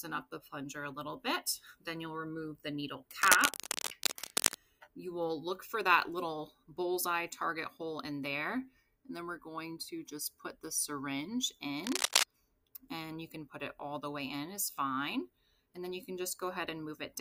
up the plunger a little bit. Then you'll remove the needle cap. You will look for that little bullseye target hole in there. And then we're going to just put the syringe in and you can put it all the way in is fine. And then you can just go ahead and move it